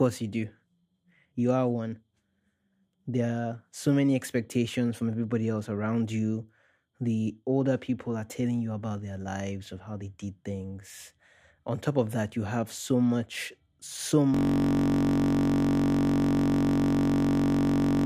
course, you do. You are one. There are so many expectations from everybody else around you. The older people are telling you about their lives, of how they did things. On top of that, you have so much, so